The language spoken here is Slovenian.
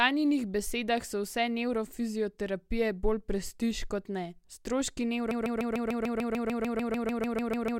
Sanjinih besedah so vse nevrofizioterapije bolj prestiž kot ne: 'Stroški